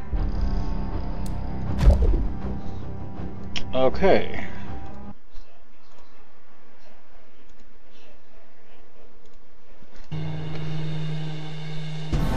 Okay.